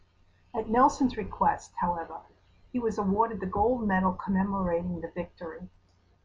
At Nelson's request, however, he was awarded the gold medal commemorating the victory.